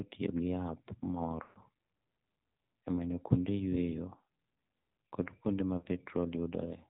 tiyo gi app moro e manyo kuonde yueyo kod kuonde ma petrol yudoree.